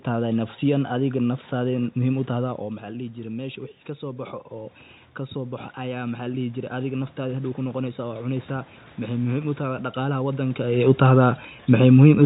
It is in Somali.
utahay nafsiyan adiga naftada muhim utahay oo maxa ladihi jiray mesha wixi kasoboxo oo aya adiga naftada hadow kunoqoneysa oo cuneysa, wexey muhim utaha dhaqalaha wadanka ayey utahda, waxay muhiim